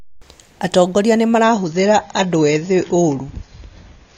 Atongoria nĩmarahũthĩra andũ ethĩ ũrũ